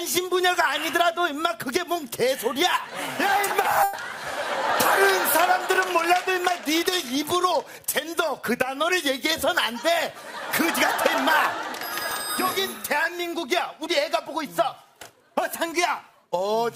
관심 분야가 아니더라도 임마 그게 뭔 개소리야 야 임마 다른 사람들은 몰라도 임마 니들 입으로 젠더 그 단어를 얘기해선 안돼 그지 같아 임마 여긴 대한민국이야 우리 애가 보고 있어 어 상규야 어